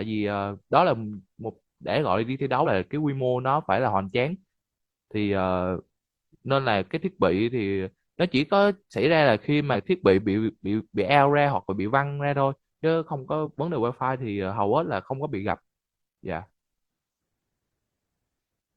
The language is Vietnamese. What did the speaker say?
vì ờ, đó là một để gọi đi thi đấu là cái quy mô nó phải là hoành tráng thì ờ, nên là cái thiết bị thì nó chỉ có xảy ra là khi mà thiết bị bị bị bị out ra hoặc là bị văng ra thôi chứ không có vấn đề wifi thì ờ, hầu hết là không có bị gặp dạ